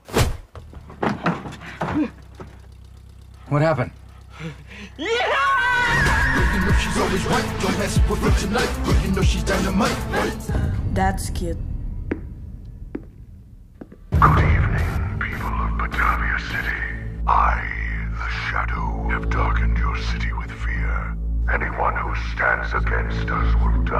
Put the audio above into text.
What happened? yeah! she's always right. Don't mess with her tonight. But you know she's That's cute. Good evening, people of Batavia City. I, the Shadow, have darkened your city with fear. Anyone who stands against us will